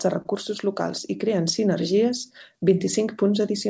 a recursos locals i creen sinergies, vint-i-cinc punts